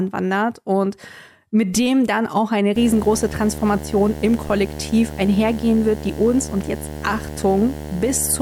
wandert und mit dem dann auch eine riesengroße Transformation im Kollektiv einhergehen wird, die uns und jetzt Achtung bis zum